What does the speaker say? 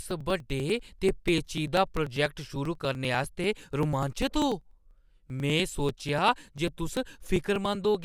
बड्डे ते पेचीदा प्रोजैक्ट शुरू करने आस्तै रोमांचत ओ? में सोचेआ जे तुस फिकरमंद